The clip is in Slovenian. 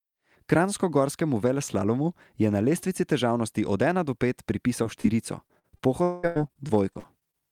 Kranjskogorskemu veleslalomu je na lestvici težavnosti od ena do pet pripisal štirico, pohorskemu dvojko.